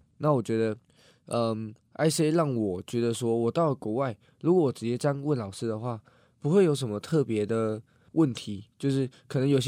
那我觉得，嗯，I C 让我觉得说，我到了国外，如果我直接这样问老师的话。不会有什么特别的问题，就是可能有些